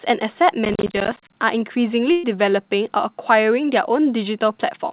and asset managers are increasingly developing or acquiring their own digital platforms